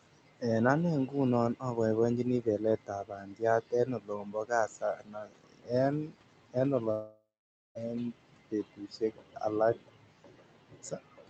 En Anee ngunon oo boiboenjinii beletab bandiat en olombo gaa Sana , en olombo betusiek alak.